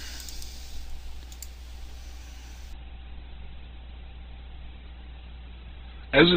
As it